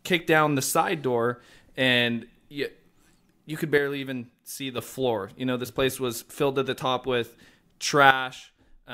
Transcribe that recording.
kick down the side door and you, you could barely even see the floor. You know, this place was filled to the top with trash,